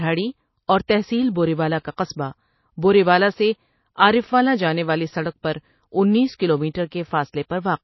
وہاڑی اور تحصیل بوریوالہ کا قصبہ، بوریوالہ سے عارفوالہ جانے والی سڑک پر انیس کلومیٹر کے فاصلے پر واقع